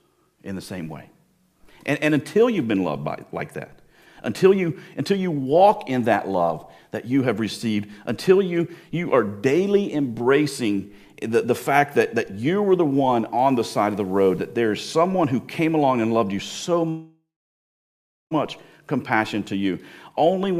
in the same way. And, and until you've been loved by, like that, until you, until you walk in that love that you have received, until you, you are daily embracing the, the fact that, that you were the one on the side of the road, that there's someone who came along and loved you so much compassion to you. Only